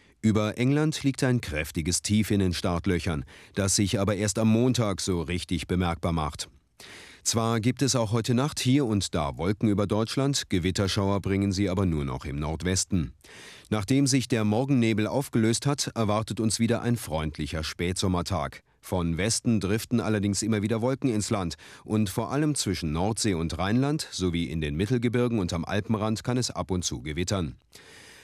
Über England liegt ein kräftiges Tief in den Startlöchern, das sich aber erst am Montag so richtig bemerkbar macht. Zwar gibt es auch heute Nacht hier und da Wolken über Deutschland, Gewitterschauer bringen sie aber nur noch im Nordwesten. Nachdem sich der Morgennebel aufgelöst hat, erwartet uns wieder ein freundlicher Spätsommertag. Von Westen driften allerdings immer wieder Wolken ins Land und vor allem zwischen Nordsee und Rheinland sowie in den Mittelgebirgen und am Alpenrand kann es ab und zu gewittern.